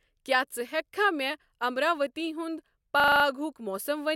کیا ژٕ ہیکِہ کھہ مے امراوتی ہُند پگہۭوک موسم